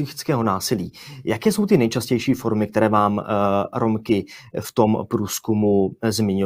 psychického násilí, jaké jsou ty nejčastější formy, které vám eh, Romky v tom průzkumu eh, zmiňovaly?